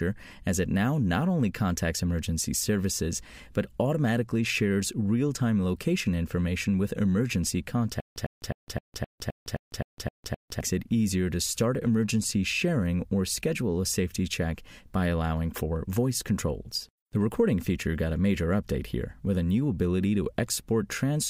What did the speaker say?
as it now not only contacts emergency services, but automatically shares real time location information with emergency contacts. makes it easier to start emergency sharing or schedule a safety check by allowing for voice controls. The recording feature got a major update here, with a new ability to export